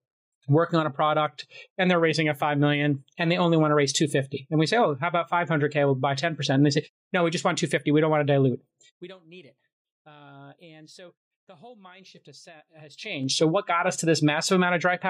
working on a product, and they're raising a five million, and they only want to raise two fifty. And we say, oh, how about five hundred k? We'll buy ten percent. And they say, no, we just want two fifty. We don't want to dilute. We don't need it. Uh, and so the whole mind shift has, set, has changed. So what got us to this massive amount of dry